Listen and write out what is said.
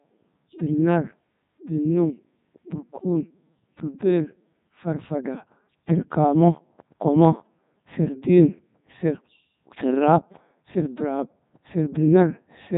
binnar, binnung, burkun, burbeer, farfada, ti̱rkamo̱, komo, she diin sher raab sher birab, sher binnar, sher